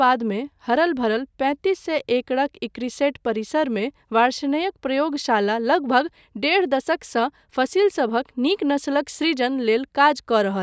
हैदराबादमे हरल भरल पैतीस सए एकड़क इक्रिसेट परिसरमे वार्ष्णेयक प्रयोगशाला लगभग डेढ़ दशकसँ फसिलसभक नीक नसलक सृजन लेल काज कऽ रहल